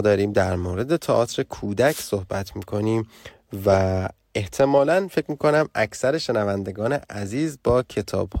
داریم در مورد تئاتر کودک صحبت میکنیم و احتمالا فکر میکنم اکثر شنوندگان عزیز با کتاب